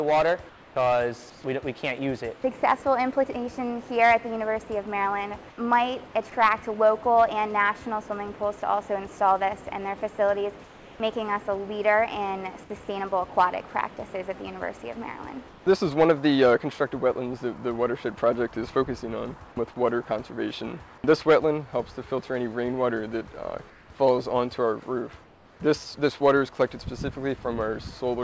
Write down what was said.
the water because we, we can't use it. Successful implementation here at the University of Maryland might attract local and national swimming pools to also install this in their facilities, making us a leader in sustainable aquatic practices at the University of Maryland. This is one of the uh, constructed wetlands that the watershed project is focusing on with water conservation. This wetland helps to filter any rainwater that uh, falls onto our roof. This, this water is collected specifically from our solar